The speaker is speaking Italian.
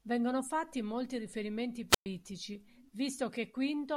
Vengono fatti molti riferimenti politici visto che Quinto